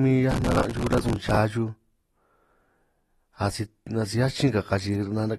min, 'hiaj naran' xuj rasun cha xuj asi' asij achin ka' kachi'i